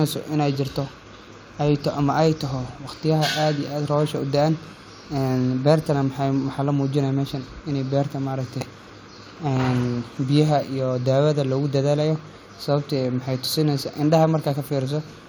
inay jirto ayto ama ay toho waqti aha aad iyo aad roshah u daan beerta maxay muujinaysan inay bearta ma reetay biyaha iyo daawada lagu dadaalayo sababtoo ah maxay tusinaysan indhaha markaa ka fiirso